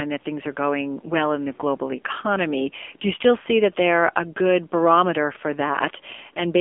that things are going well in the global economy. Do you still see that they're a good barometer for that? And